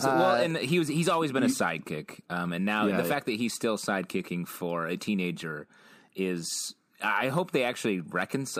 well, uh, and he was he's always been a sidekick, um, and now yeah, the fact that he's still sidekicking for a teenager is. I hope they actually reconcile